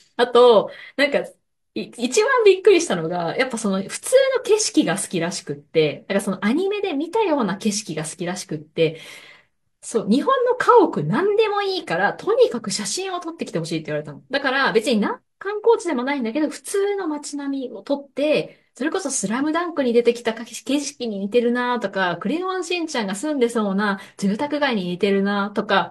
あと、なんか、い一番びっくりしたのが、やっぱその普通の景色が好きらしくって、だからそのアニメで見たような景色が好きらしくって、そう、日本の家屋何でもいいから、とにかく写真を撮ってきてほしいって言われたの。だから別にな、観光地でもないんだけど、普通の街並みを撮って、それこそスラムダンクに出てきた景色に似てるなとか、クレヨンしんちゃんが住んでそうな住宅街に似てるなとか、